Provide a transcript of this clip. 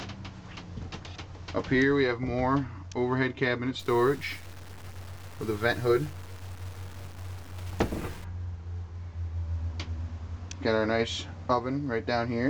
Up here we have more overhead cabinet storage with a vent hood got our nice oven right down here